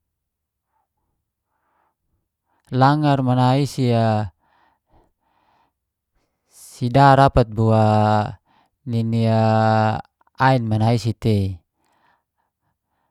langar mana isi a, si da rapat bua nini ain mana isi tei.